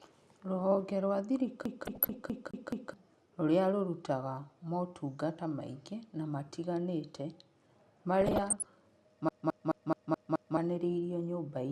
Rũhonge rwa thirikari, rũrĩa rũrutaga motungata maingĩ na matiganĩte, maria, macokanĩrĩirio nyũmba